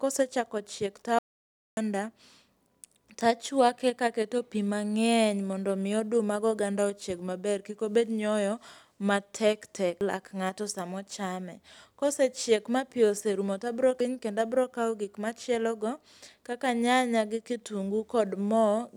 kose chako chiek to oganda, tachuake kaketo pi ma ng'eny mondo omi oduma gi oganda ochieg maber kikobed nyoyo matektek lak ng'ato sams ochame. Kose chiek ma pi oserumo to abiro piny kenda abiro kawo gik ma achielogo kaka nyanya gi kitungu kod mo